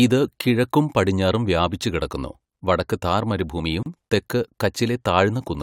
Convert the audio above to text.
ഇത് കിഴക്കും പടിഞ്ഞാറും വ്യാപിച്ചുകിടക്കുന്നു, വടക്ക് താർ മരുഭൂമിയും തെക്ക് കച്ചിലെ താഴ്ന്ന കുന്നുകളും.